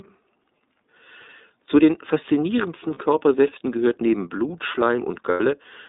Zu den faszinierendsten Körpersäften gehört neben Blut, Schleim und Galle